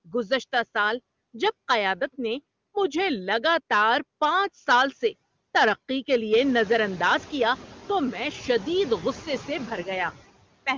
‏گزشتہ سال جب قیادت نے مجھے لگاتار پانچ سال سے ترقی کے لیے نظر انداز کیا تو میں شدید غصے سے بھر گیا۔